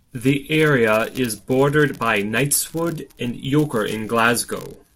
The area is bordered by Knightswood and Yoker in Glasgow.